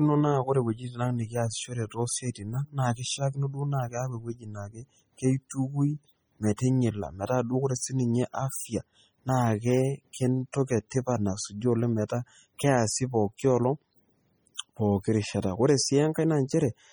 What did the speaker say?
ore wuejitin ang nikiasishore tosiatin aang naa ewuoi na keitukuni metinyila metaa ore duo sininye afya naa entoki etipat nasuju ena keasi pooki olong, pooki rishata, ore si enkae na nchere